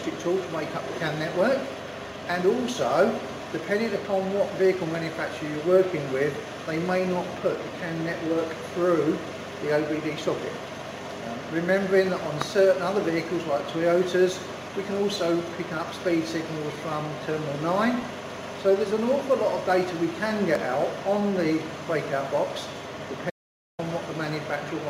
tool to make up the CAN network and also depending upon what vehicle manufacturer you're working with, they may not put the CAN network through the OBD socket. Um, remembering that on certain other vehicles like Toyotas, we can also pick up speed signals from Terminal 9. So there's an awful lot of data we can get out on the breakout box, dependent upon what the manufacturer